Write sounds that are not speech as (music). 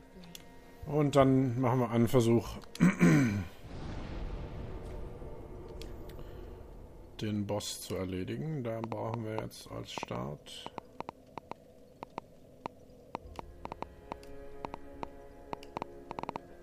Und dann machen wir einen Versuch. (clears throat) den Boss zu erledigen. Da brauchen wir jetzt als Start...